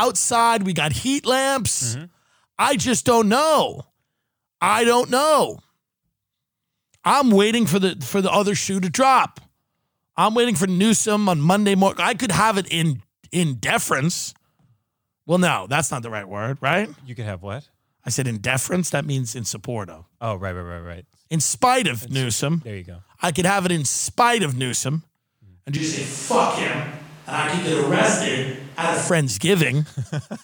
outside. We got heat lamps. Mm-hmm. I just don't know. I don't know. I'm waiting for the for the other shoe to drop. I'm waiting for Newsom on Monday morning. I could have it in in deference. Well, no, that's not the right word, right? You could have what? I said in deference. That means in support of. Oh, right, right, right, right. In spite of that's, Newsom. There you go. I could have it in spite of Newsom, and just say fuck him, and I could get arrested at a friend's giving.